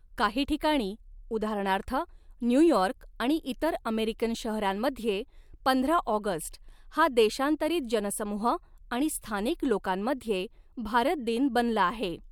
काही ठिकाणी, उदाहरणार्थ न्यूयॉर्क आणि इतर अमेरिकन शहरांमध्ये, पंधरा ऑगस्ट हा देशांतरित जनसमूह आणि स्थानिक लोकांमध्ये 'भारत दिन' बनला आहे.